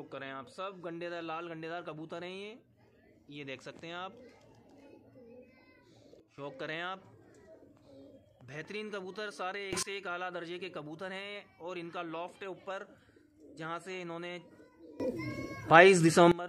करें आप सब गंडेदार लाल गंडेदार कबूतर हैं ये ये देख सकते हैं आप शौक करें आप बेहतरीन कबूतर सारे एक से एक आला दर्जे के कबूतर हैं और इनका लॉफ्ट है ऊपर जहाँ से इन्होंने 22 दिसंबर